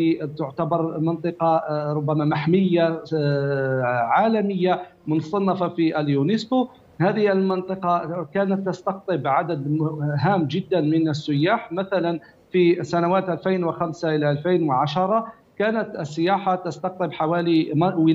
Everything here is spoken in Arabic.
تعتبر منطقة آه، ربما محمية آه، عالمية مصنفة في اليونسكو هذه المنطقة كانت تستقطب عدد هام جدا من السياح مثلا في سنوات 2005 إلى 2010 كانت السياحة تستقطب حوالي